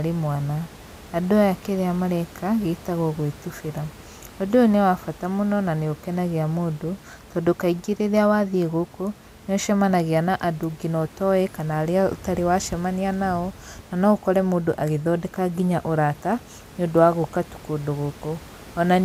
harĩ mwana. Andũ aya kĩrĩa mareka gĩtagwo gwĩtubĩra. Ũndũ ũyũ nĩ wa bata mũno na nĩ ũkenagia mũndũ tondũ kaingĩ rĩrĩa wathiĩ gũkũ, nĩ ũcemanagia na andũ nginya ũtoĩ kana arĩa ũtarĩ wacemania nao, na no ũkore mũndũ agĩthondeka nginya ũrata nĩ ũndũ wa gũka tu kũndũ gũkũ. Ona